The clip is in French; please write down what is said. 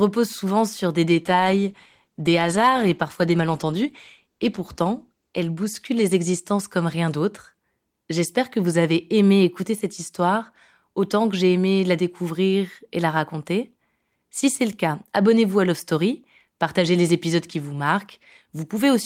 reposent souvent sur des détails, des hasards et parfois des malentendus, et pourtant, elles bousculent les existences comme rien d'autre. J'espère que vous avez aimé écouter cette histoire autant que j'ai aimé la découvrir et la raconter. Si c'est le cas, abonnez-vous à Love Story, partagez les épisodes qui vous marquent. Vous pouvez aussi